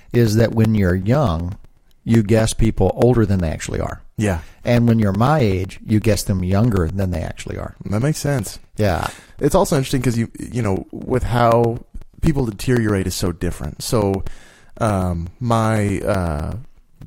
is that when you're young, you guess people older than they actually are. Yeah. And when you're my age, you guess them younger than they actually are. That makes sense. Yeah. It's also interesting because you you know with how people deteriorate is so different. So um, my uh,